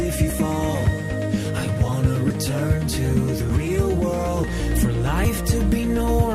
if you fall. I wanna return to the real world for life to be normal